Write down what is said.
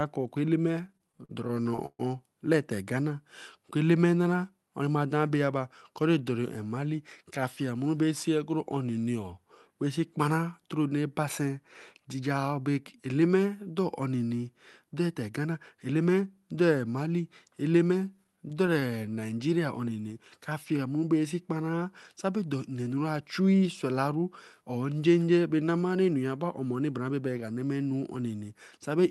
co ne un ghana, kon danri Mali, a fiemaru basen yoro uminio vat paran a nu ra pasen Je ba eleme do, efiemens esé paran ka bre nanu rasie sard or nje bae namany emonc bra abie ka nova